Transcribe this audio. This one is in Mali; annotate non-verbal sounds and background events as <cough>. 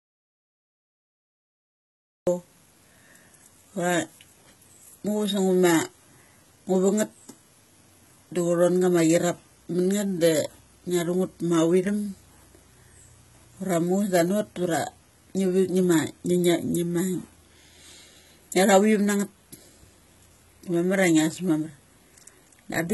ngeth Va muchures da ngu ves ngeth da ngu thon gama irup mun ngeth ma vithum ura muchus da anot ura ngiva <hesitation> ngia tha vithum nangeth ma maria ngias mamar. Abik